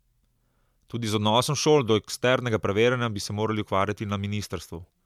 Tudi z odnosom šol do eksternega preverjanja bi se morali ukvarjati na ministrstvu.